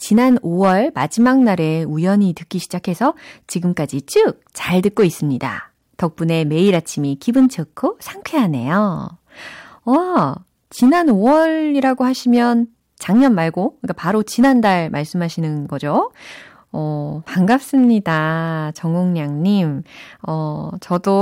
지난 5월 마지막 날에 우연히 듣기 시작해서 지금까지 쭉 잘 듣고 있습니다. 덕분에 매일 아침이 기분 좋고 상쾌하네요. 와, 어, 지난 5월이라고 하시면 작년 말고, 그러니까 바로 지난달 말씀하시는 거죠. 어, 반갑습니다. 정옥량님. 어, 저도